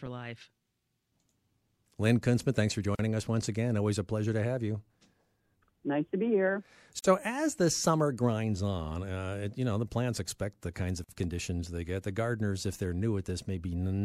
for Life. Lynn Kunstman, thanks for joining us once again. Always a pleasure to have you. Nice to be here. So, as the summer grinds on, uh, it, you know, the plants expect the kinds of conditions they get. The gardeners, if they're new at this, maybe not